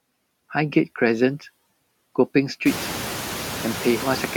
Highgate Crescent Gopeng Street and Pei Hwa